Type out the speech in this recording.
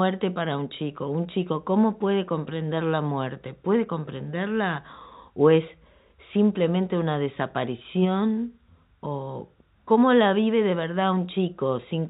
muerte para un chico, un chico, ¿cómo puede comprender la muerte? ¿Puede comprenderla o es simplemente una desaparición? ¿O cómo la vive de verdad un chico sin